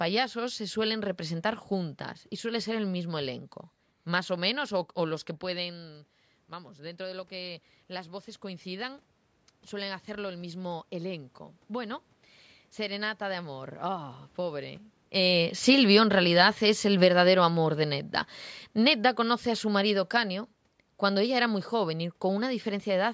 Payasos, se suelen representar juntas y suele ser el mismo elenco más o menos, o, los que pueden, vamos, dentro de lo que las voces coincidan, suelen hacerlo el mismo elenco. Bueno, Serenata de Amor, oh, pobre, eh, Silvio en realidad es el verdadero amor de Nedda. Nedda conoce a su marido Canio cuando ella era muy joven y con una diferencia de edad